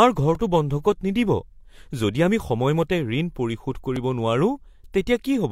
ঘৰটো বন্ধকত নিদিব। যদি আমি সময়মতে ঋণ পৰিশোধ কৰিব নোৱাৰো তেতিয়া কি